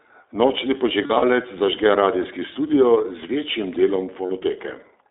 Nočni požigalec zažge radijski studio z večjim delom fonoteke.